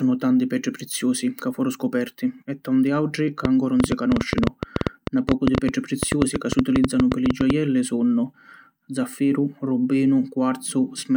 sunnu tanti petri priziusi ca foru scoperti e tanti autri ca ancora ‘un si canuscinu. Na pocu di petri priziusi ca si utilizzanu pi li giojelli sunnu: Zaffiru, Rubbinu, Quarzu,